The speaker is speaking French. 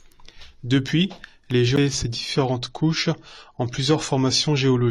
Depuis, les géologues ces différentes couches en plusieurs formations